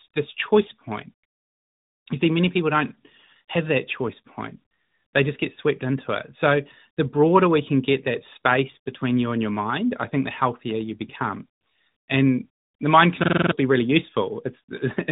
this choice point you see many people don't have that choice point they just get swept into it. So the broader we can get that space between you and your mind, I think the healthier you become. And the mind can be really useful. It's